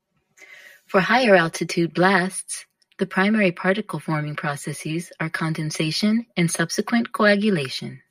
For higher-altitude blasts, the primary particle forming processes are condensation and subsequent coagulation.